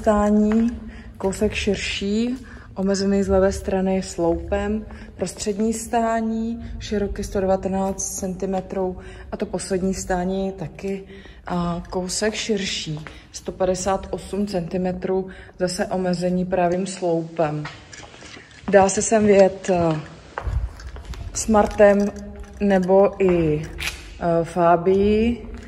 stání, kousek širší, omezený z levé strany sloupem. Prostřední stání, široký 119 cm. A to poslední stání taky a kousek širší, 158 cm, zase omezení pravým sloupem. Dá se sem vjet s Martem nebo i uh, Fábií